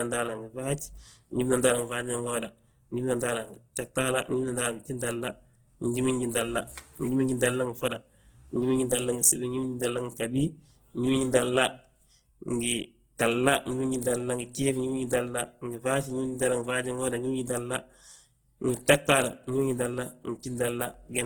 njimintahtaala ngi faaj, njimintahtaala ngi faajingooda, njimintahtaala ngi gtahtaala, njimintahtaala ngi gjintahla, njiminjintahla, njiminjintahla ngi ffoda, njiminjintahla ngi gsibi, njiminjintahla ngi ghabi, njiminjintahla ngi gtahla, njiminjintahla ngi gjiif, njiminjintahla ngi faaj, njiminjintahla ngi faajingooda, njiminjintahla ngi gtahtaala, njiminjintahla ngi gjinthala, geme.